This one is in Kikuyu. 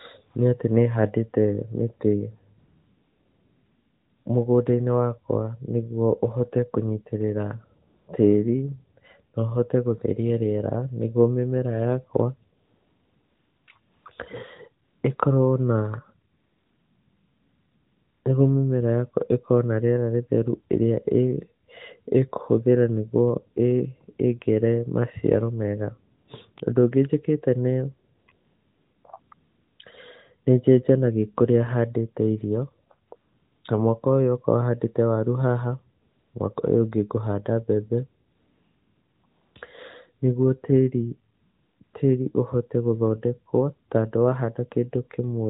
nĩ atĩ nĩ handĩte mĩtĩ mũgũnda-inĩ wakwa nĩguo ũhote kũnyitĩrĩra tĩĩri na ũhote gũtheria rĩera nĩguo mĩmera yakwa ĩkorwo na rĩera rĩtheru ĩrĩa ĩkũhũthĩra nĩguo ĩĩgĩre maciaro mega. Ũndũ ũngĩ njĩkĩte nĩ ũũ, nĩ njenjanagia ũrĩa handĩte irio. Ta mwaka ũyũ okorwo handĩte waru haha mwaka ũyũ ũngĩ ngũhanda mbembe nĩguo tĩĩri ũhote gũthondekwo. Tondũ wahanda kĩndũ kĩmwe